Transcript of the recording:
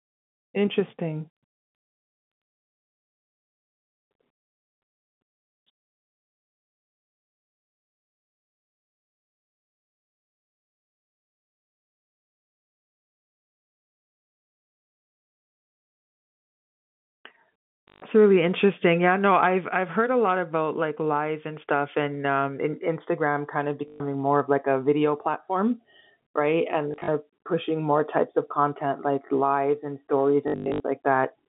interesting. That's really interesting. Yeah, no, I've I've heard a lot about like lives and stuff and um in Instagram kind of becoming more of like a video platform, right? And kind of pushing more types of content like lives and stories and things like that.